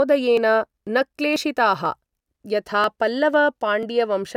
न क्लेशिताः, यथा पल्लव पाण्ड्यवंशराजानः।